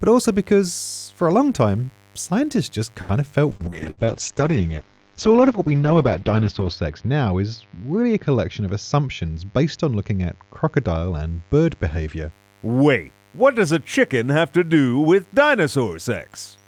but also because, for a long time, scientists just kind of felt weird about studying it. So, a lot of what we know about dinosaur sex now is really a collection of assumptions based on looking at crocodile and bird behavior. Wait, what does a chicken have to do with dinosaur sex?